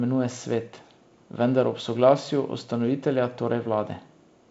imenuje svet, vendar ob soglasju ustanovitelja, torej vlade.